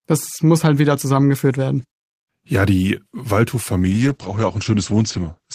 das muss halt wieder zusammengeführt werden. Ja, die Waldhof-Familie braucht ja auch ein schönes Wohnzimmer. Ist